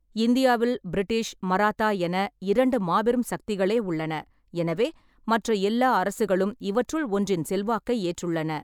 இந்தியாவில் பிரிட்டிஷ், மராத்தா என இரண்டு மாபெரும் சக்திகளே உள்ளன, எனவே மற்ற எல்லா அரசுகளும் இவற்றுள் ஒன்றின் செல்வாக்கை ஏற்றுள்ளன.